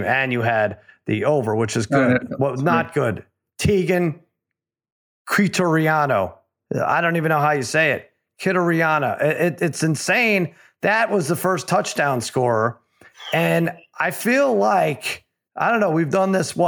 and you had the over, which is good. Well, uh, what not good? Teagan Quitoriano. I don't even know how you say it. Kitoriana. It, it, it's insane. That was the first touchdown scorer and I feel like, I don't know, we've done this